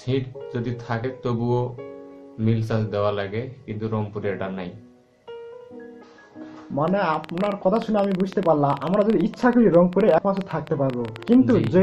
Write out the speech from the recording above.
seat যদি থাকে তবুও মিল চার্জ দেওয়া লাগে কিন্তু রংপুরে এটা নাই মানে আপনার কথা শুনে আমি বুঝতে পারলাম আমরা যদি ইচ্ছা করি রংপুরে মাসে থাকতে পারবো কিন্তু